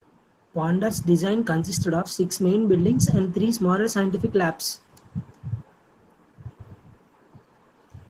Ponder's design consisted of six main buildings and three smaller scientific labs.